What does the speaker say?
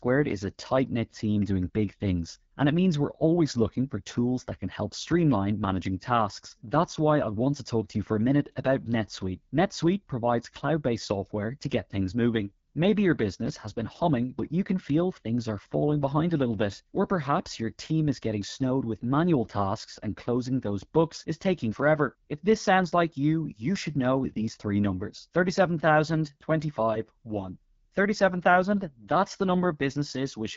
Squared is a tight knit team doing big things, and it means we're always looking for tools that can help streamline managing tasks. That's why I want to talk to you for a minute about NetSuite. NetSuite provides cloud based software to get things moving. Maybe your business has been humming, but you can feel things are falling behind a little bit. Or perhaps your team is getting snowed with manual tasks and closing those books is taking forever. If this sounds like you, you should know these three numbers 37,000, 25, 1. 37,000, that's the number of businesses which